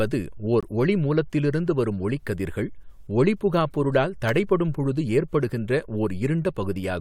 என்பது ஓா் ஒளிமூலத்திலிருந்து வரும் ஒளிக்கதிா்கள் ஒளிபுகாப் பொருளால் தடைப்படும் பொழுது ஏற்படுகின்ற ஓா் இருண்ட பகுதியாகும்.